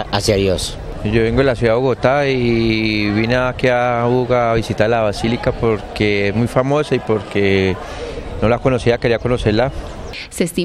hacia Dios. Yo vengo de la ciudad de Bogotá y vine aquí a Buga a visitar la basílica porque es muy famosa y porque no la conocía, quería conocerla. Se estima